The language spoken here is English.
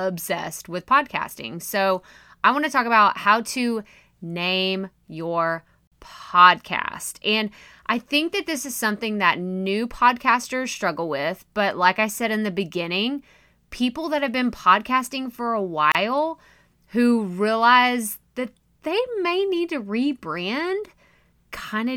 obsessed with podcasting. So I want to talk about how to name your podcast. And I think that this is something that new podcasters struggle with, but like I said in the beginning, people that have been podcasting for a while who realize that they may need to rebrand kind of